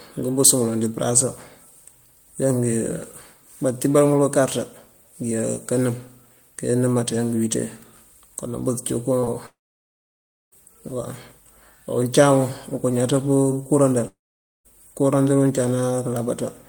ngëmbusëngun díparasá já báatíbar uwël káakarëtá ngëya kanëëm, keenëëmáţí tee ngëwiţee. Kon ubus ací koo o wuncaŋ okoo ñáaţ pëënkúrankëë rúráandaŋ uncaŋ akëëlábáţá.